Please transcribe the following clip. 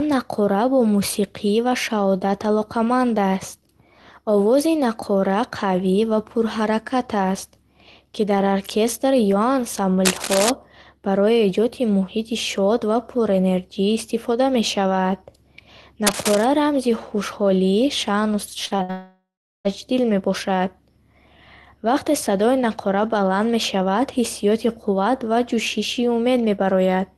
нақора бо мусиқӣ ва шаодат алоқаманд аст. Овози нақора қавӣ ва пурҳаракат аст, ки дар оркестр ё ансамблҳо барои эҷоди муҳити шод ва пурэнерҷӣ истифода мешавад. Нақора рамзи хушҳолӣ, шаъну шараф таҷдил мебошад. Вақте садои нақора баланд мешавад, ҳиссиёти қувват ва ҷӯшиши умед мебарояд.